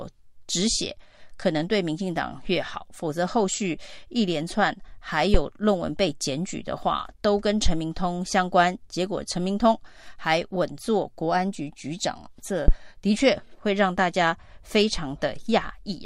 止血。可能对民进党越好，否则后续一连串还有论文被检举的话，都跟陈明通相关。结果陈明通还稳坐国安局局长，这的确会让大家非常的讶异